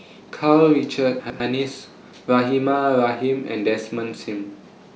Karl Richard Hanitsch Rahimah Rahim and Desmond SIM